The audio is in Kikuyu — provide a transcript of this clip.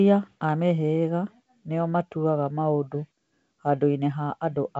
a mĩhĩrĩga nĩo matuaga maũndũ handũ-inĩ ha andũ